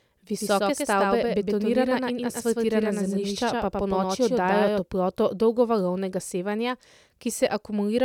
Visoke stavbe, betonirana in asfaltirana zemljišča pa ponoči oddajajo toploto dolgovalovnega sevanja, ki se akumulira